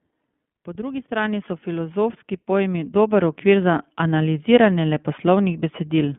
Po drugi strani so filozofski pojmi dober okvir za analiziranje leposlovnih besedil.